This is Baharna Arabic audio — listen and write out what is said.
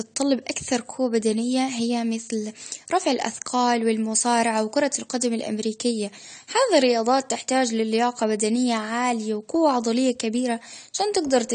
بتتطلب أكثر قوة بدنية هي مثل رفع الأثقال والمصارعة وكرة القدم الأمريكية، هذه الرياضات تحتاج للياقة بدنية عالية وقوة عضلية كبيرة، عشان تقدر